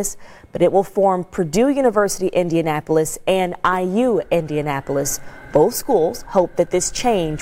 but it will form Purdue University Indianapolis and IU Indianapolis. Both schools hope that this change